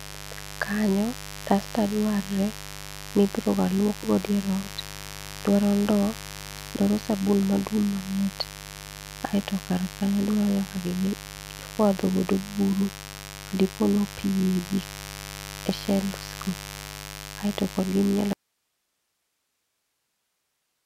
Kanyo dasta dwarore mobiro ywe go dier ot, dwaro ndoo dwaro sabun madum mamit, ae to kar kanyo dwaro nyaka gimi ywe go buru madipo mopie e shelves go ae to pod inyalo